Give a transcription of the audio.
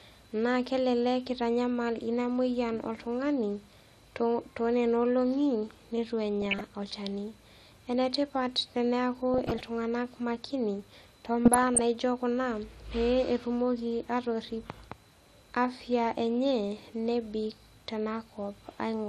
naa kelelek eitanyamal ina moyian oltung'ani too nena olong'i neitu enya olchani. Enetipat teneaku iltung'ana makini too imbaa naijo kuna pee etumoki atorip afya enye nebik tenakop